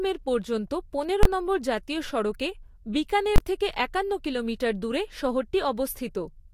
পর্যন্ত পনেরো নম্বর জাতীয় সড়কে বিকানের থেকে একান্ন কিলোমিটার দূরে শহরটি অবস্থিত।